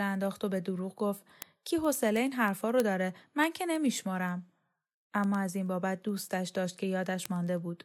انداخت و به دروغ گفت کی حوصله این حرفا رو داره من که نمیشمارم اما از این بابت دوستش داشت که یادش مانده بود